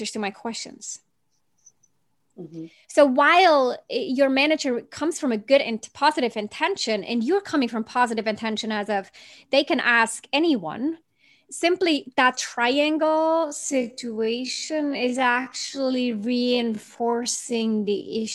to my questions Mm-hmm. So while eh, your manager comes from a good and positive intention, and you're coming from positive intention as of they can ask anyone, simply that triangle situation is actually reinforcing the